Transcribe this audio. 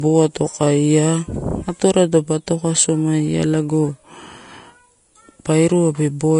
bbo atokaia, atwara taupa atoka asomia lago, pa irua pe boil,